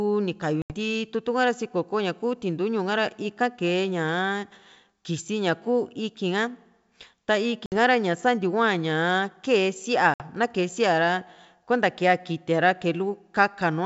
ni kayu ntii tutu´n ra sikoko ñaku tintuu ñu´u ka´ra ika kee ña kisi ñaku ikii´n a ta ikii´n a ra ña santiu hua ña kee siaa na kee siaa´ra kuenta kee a kiti a´ra kee lu ka´ka